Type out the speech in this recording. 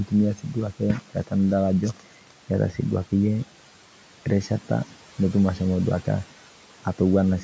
itumia sii duake nkaata nidol ajo eita sii duake enye rishaata nituum ashomo duake atowuana